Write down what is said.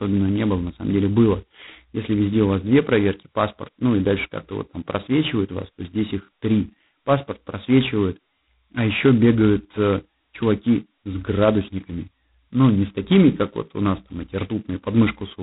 особенного не было, на самом деле было. Если везде у вас две проверки, паспорт, ну и дальше как-то вот там просвечивают вас, то здесь их три. Паспорт просвечивают, а еще бегают э, чуваки с градусниками. Ну, не с такими, как вот у нас там эти ртутные подмышку